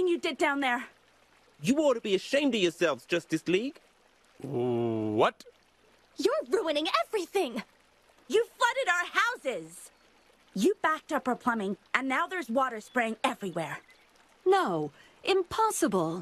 you did down there. You ought to be ashamed of yourselves, Justice League. What? You're ruining everything! You flooded our houses! You backed up our plumbing, and now there's water spraying everywhere. No, impossible.